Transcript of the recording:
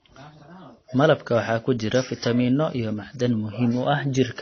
Malabka waxaa ku jira fitamiino iyo macdan muhiim u ah jirka.